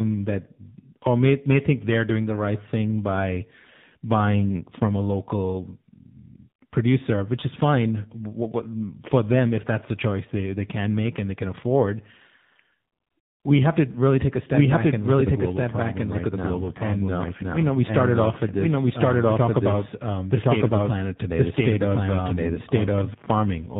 that or may may think they're doing the right thing by buying from a local producer, which is fine for them if that's the choice they, they can make and they can afford we have to really take a step back and look at the global problem right now. And uh, you know, we started off with this um, to talk about the state of the planet today, the state of um, of farming